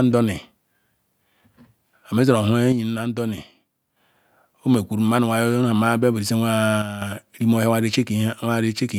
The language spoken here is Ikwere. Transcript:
Audoni hag mezere ohu enyi ni andoni omeh kurum nah ime-ohia thry check